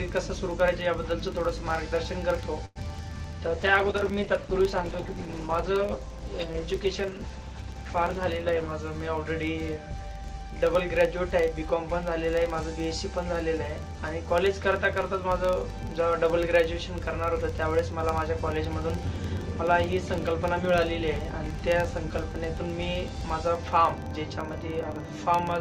कसं सुरू करायचं याबद्दलचं थोडंसं मार्गदर्शन करतो तर त्या अगोदर मी तत्पूर्वी सांगतो की माझं एज्युकेशन फार झालेलं आहे माझं मी ऑलरेडी डबल ग्रॅज्युएट आहे बी कॉम पण झालेलं आहे माझं बी एस सी पण झालेलं आहे आणि कॉलेज करता करताच माझं जेव्हा डबल ग्रॅज्युएशन करणार होतं त्यावेळेस मला माझ्या कॉलेजमधून मला ही संकल्पना मिळालेली आहे आणि त्या संकल्पनेतून मी माझा फार्म ज्याच्यामध्ये फार्म माझा